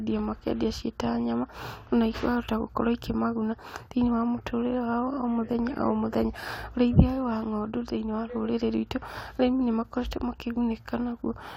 kwendia makendia cita nyama , na ikahota gũkorwo ikĩ maguna thĩiniĩ wa mũtũrĩre wao wa o mũthenya o mũthenya, ũrĩithia wa ngondu thĩiniĩ wa rũrĩrĩ rwitũ, arĩmi nĩmakoretwo makĩgunĩka naguo,